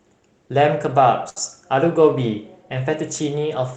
Lamb Kebabs Alu Gobi and Fettuccine